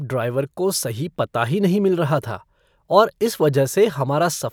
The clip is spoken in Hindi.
ड्राइवर को सही पता ही नहीं मिल रहा था और इस वजह से हमारा